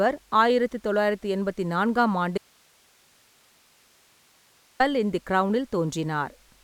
அவர் ஆயிரத்து தொள்ளாயிரத்தி எண்பத்தி நான்காம் ஆண்டில் ஜூவல் இன் தி கிரௌனில் தோன்றினார்.